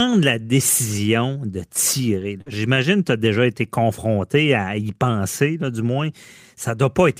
la décision de tirer. J'imagine que tu as déjà été confronté à y penser, du moins. Ça doit pas être